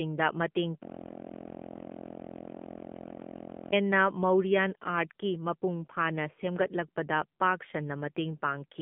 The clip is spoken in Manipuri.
ꯃꯇꯦꯡ ꯍꯦꯟꯅ ꯃꯧꯔꯤꯌꯥꯟ ꯑꯥꯔꯠꯀꯤ ꯃꯄꯨꯡ ꯐꯥꯅ ꯁꯦꯝꯒꯠꯂꯛꯄꯗ ꯄꯥꯛ ꯁꯟꯅ ꯃꯇꯦꯡ ꯄꯥꯡꯈꯤ꯫